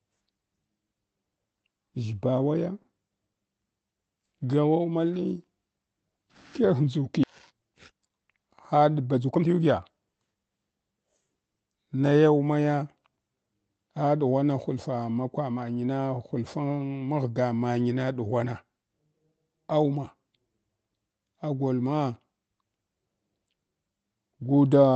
ʒshiba waya ga waumalni kegh ndukine? Had baʒulkamdiyugiya? Naya wumaya ai ɗughwana hulfa makwa manyna hulfun maghga mangna ɗugwana auma a golma guda.